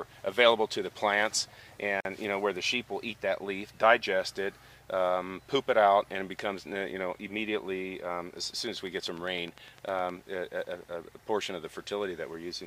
available to the plants. And you know where the sheep will eat that leaf, digest it, um, poop it out, and it becomes you know immediately um, as soon as we get some rain, um, a, a, a, portion of the fertility that we're using.